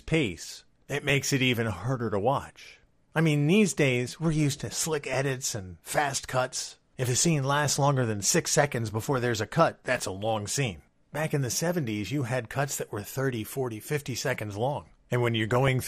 pace, it makes it even harder to watch. I mean, these days, we're used to slick edits and fast cuts. If a scene lasts longer than six seconds before there's a cut, that's a long scene back in the 70s, you had cuts that were 30, 40, 50 seconds long. And when you're going